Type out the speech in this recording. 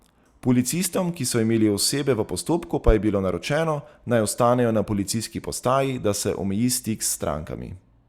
Policistom, ki so imeli osebe v postopku, pa je bilo naročeno, naj ostanejo na policijski postaji, da se omeji stik s strankami.